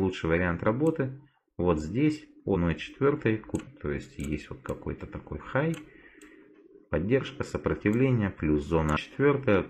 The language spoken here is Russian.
лучший вариант работы вот здесь 1 четвертой купить, то есть есть вот какой-то такой хай, поддержка, сопротивление, плюс зона четвертая,